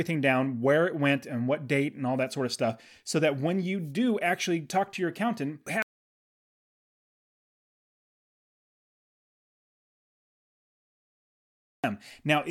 everything down, where it went and what date and all that sort of stuff, so that when you do actually talk to your accountant, have them. Now,